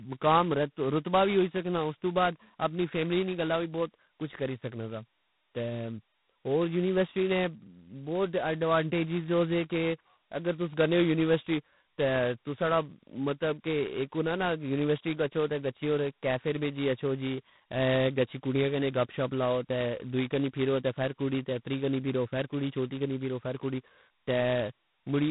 مقام ,رتبا, وی ہوئی سکنا استو بعد اپنی فیملی نی گلہ وی بوت کج کری سکنا سا .تہ ہور یونیورسٹی نے بوت ایڈوانٹجیز ہو سے کہ اگر تس گنے او یونیورسٹی تہ تسا نا مطلب اک ہونا نا یونیورسٹی گچھوکیفے بئ اچھو جی گچھی کڑیاں گنے گپ شپ لاودوئی کنی فرو تہ فر کڑی تری پھر فرکڑی چوتھی پھو فر کڑی تہ مڑی